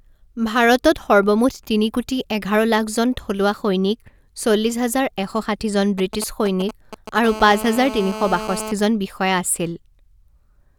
ভাৰতত সৰ্বমুঠ তিনি কোটি এঘাৰ লাখজন থলুৱা সৈনিক, চল্লিছ হাজাৰ এশ ষাঠিজন ব্ৰিটিছ সৈনিক আৰু পাঁচ হাজাৰ তিনি শ বাষষ্ঠিজন বিষয়া আছিল।